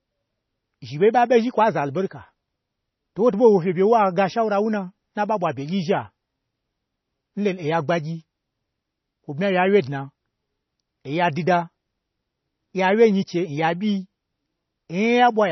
zhi ɓe yi ɓa ɓe zhi kwa zo anaberika, ton woto ɓo wo fye byen nwaga shauran wuna, nna ɓa ɓwa bye gyi nzha, n ɓonu oya gbagyi kwo gmyalo ya wye dna, oya dida, ya wye nyiche n ya ɓyi-i onya n ya ɓwa